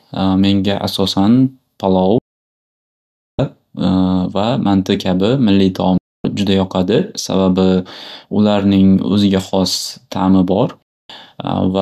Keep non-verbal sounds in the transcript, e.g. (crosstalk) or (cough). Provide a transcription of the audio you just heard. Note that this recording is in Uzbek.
menga asosan palov, va (hesitation) manti kabi milliy taomlar juda yoqadi sababi ularning o'ziga xos ta'mi bor va